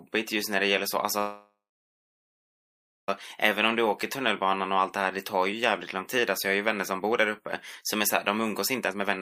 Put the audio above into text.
jobbigt just när det gäller så. Alltså även om du åker tunnelbanan och allt det här, det tar ju jävligt lång tid. Alltså jag har ju vänner som bor där uppe som är så här, de umgås inte ens med vänner